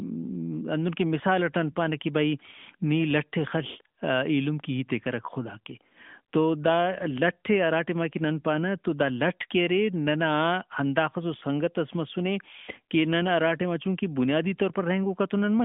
ہندن کہ مثال اٹ نن پانہ کہ بھئی نی لٹ ئے خل ایلم کے ہیتے کرک خدا کے تو دا لٹ ئے ہرا ٹائما کہ نن پانہ تو دا لٹ کہ ارے ننا ہنداخسو سنگت ئس مسنے کہ نن ہراٹائما چونکہ بنیادی طور پر رہینگوکاتو نن